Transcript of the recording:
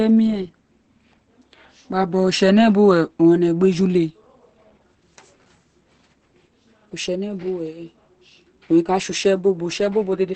omina gba boglie ori tí énè buwe owin énè gbejyle oritsent by oule oritsene by we we re ka tsi utse ebobo utseebobo dede